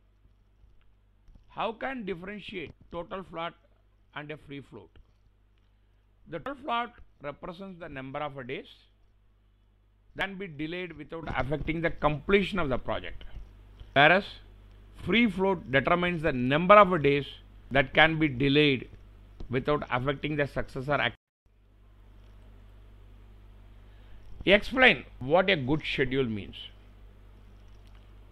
How can differentiate total float and a free float? The total float represents the number of days that can be delayed without affecting the completion of the project. Whereas free float determines the number of days that can be delayed without affecting the successor activity. Explain what a good schedule means.